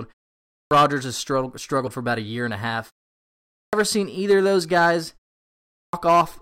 Rodgers has struggled, struggled for about a year and a half. Have ever seen either of those guys walk off